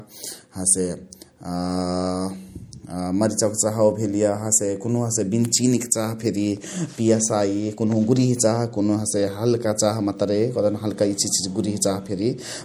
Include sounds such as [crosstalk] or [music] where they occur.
हसे अ [hesitation] मरिचावक चहवा भेलिय । हसे कुनुहु हसे बिनचिनिक चाह फेरी पियसाइ हसे कुनुहु गुरिह चाह हसे हल्का चाह मतुरे कदेउन हल्का इचिची गुरिहा चाह फेरी